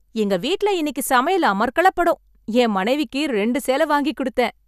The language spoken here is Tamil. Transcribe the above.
எங்க வீட்ல இன்னிக்கு சமையல் அமர்க்களப்படும், என் மனைவிக்கு ரெண்டு சேலை வாங்கி கொடுத்தேன்.